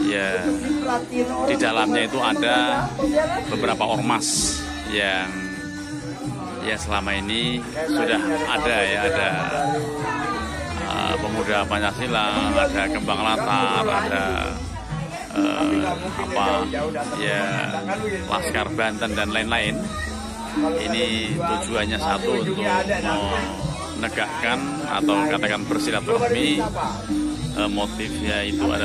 ya di dalamnya itu ada beberapa ormas yang ya selama ini sudah ada ya ada uh, pemuda Pancasila, ada kembang latar, ada uh, apa ya Laskar Banten dan lain-lain. Ini tujuannya satu untuk menegakkan atau katakan bersilaturahmi e, motifnya itu